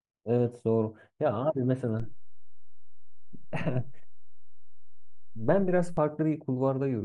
evet doğru. Ya abi mesela ben biraz farklı bir kulvarda yürüdüm.